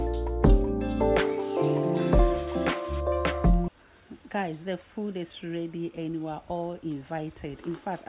guys, the food is ready and we are all invited. In fact,